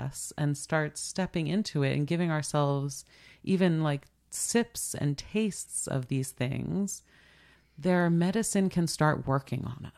and start stepping into it and giving ourselves even like sips and tastes of these things their medicine can start working on